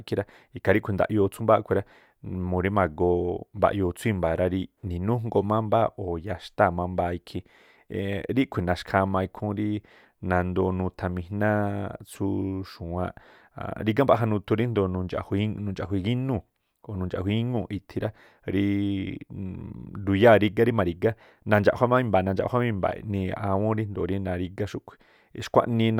ikhí rá. Ikhaa ríꞌkhui̱ ndaꞌyoo tsú mbáá khui̱ rá murí ma̱goo mba̱yoo tsú i̱mba̱a̱ rá rí ninujngoo mbáá o̱ yáá xtáa̱ má mbáá ikhí eeꞌ ríꞌkhui̱ naxkhamaa ikhúún rí nandoo nuthamijná tsú wu̱wáánꞌ. Rígá mbaꞌja nuthu ríndo̱o nundxa̱ꞌjue̱ íi nundxa̱ꞌjue̱ gínúu̱ o̱ nundxaꞌjue̱ íŋúu̱ꞌ ithi rá, ríí nduyáa̱ rí rigá rí ma̱ri̱gá, nandxaꞌjuá má i̱mba̱a̱, nandxaꞌjuá má i̱mba̱a̱ eꞌnii̱ awúún ríjndo̱o narígá